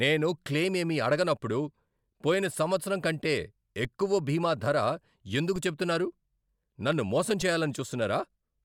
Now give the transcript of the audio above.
నేను క్లెయిమ్ ఏమీ అడగనప్పుడు పోయిన సంవత్సరం కంటే ఎక్కువ బీమా ధర ఎందుకు చెబుతున్నారు? నన్ను మోసం చేయాలని చూస్తున్నారా?